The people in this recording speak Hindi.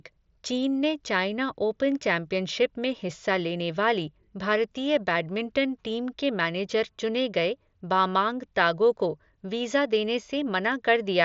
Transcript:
चीन ने चाइना ओपन चैंपियनशिप में हिस्सा लेने वाली, भारतीय बैडमिंटन टीम के मैनेजर चुने गए, बामांग तागो को वीज़ा देने से मना कर दिया